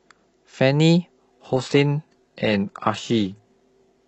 Fannie Hosea and Alcee